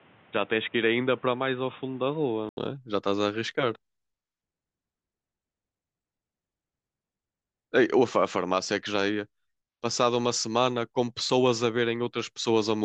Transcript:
Já tens que ir ainda para mais ao fundo da rua, não é? Já estás a arriscar. Ei, ou a fa- a farmácia é que já ia. Passada uma semana com pessoas a verem outras pessoas a